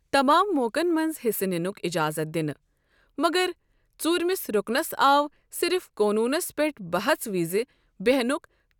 تمام موقن منٛز حِصہٕ نِنک اجازت دِنہٕ ، مگر ژورۍمِس رُكنس آو صرف قونوٗنس پٮ۪ٹھ بحژٕ وِزِ بیہنُک